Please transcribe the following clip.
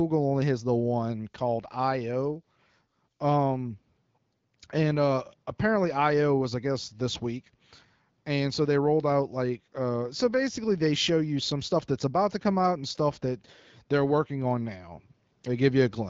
google only has the one called io um and uh, apparently IO was I guess this week, and so they rolled out like uh, so basically they show you some stuff that's about to come out and stuff that they're working on now. They give you a